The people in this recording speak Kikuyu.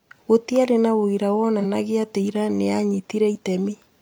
Gũtiarĩ na ũira wonanagia atĩ Iran nĩyanyitire itemi